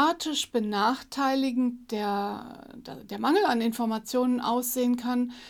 benachteiligend der, der Mangel an Informationen aussehen kann,